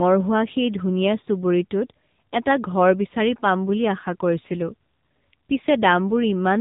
হোৱা সেই ধুনীয়া চুবুৰীটোত এটা ঘৰ বিচাৰি পাম বুলি আশা কৰিছিলো পিছে দামবোৰ ইমান